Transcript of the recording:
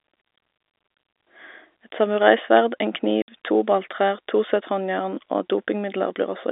Et samuraisverd, en kniv, to balltrær, to sett håndjern og dopingmidler blir også